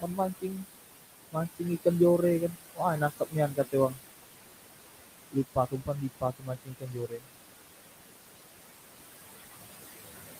umpan panceng manceng ikan jorekan way nangkap nia kate wang lipas umpan lipas manceng ikan jore